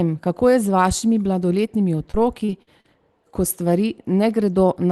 kako je z vašimi mladoletnimi otroki, ko stvari ne gredo